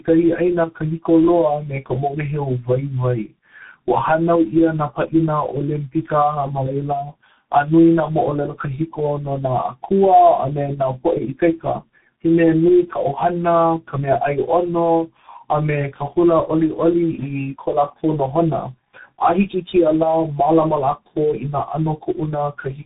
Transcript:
kekahi ʻāina kahiko loa me ka moʻomeheu waiwai. Ua hānau ʻia nā pāʻani Olympika ma laila, a nui nā moʻolelo kahiko no nā akua a me nā poʻe ikaika. He mea nui ka ʻohana, ka meaʻai ʻono, a me ka hula ʻoliʻoli i ko lākou nohona. A hiki i kēia lā, mālama lākou i nā ʻano kuʻuna kahiko